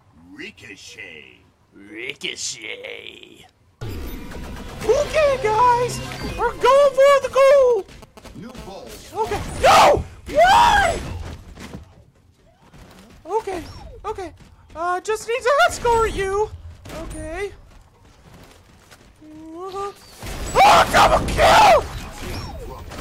Ricochet. Ricochet. Okay, guys. We're going for the gold. New ball. Okay. No! Why? Okay. Okay. Uh, just needs a hot score you. Okay. Uh -huh. Oh, double kill!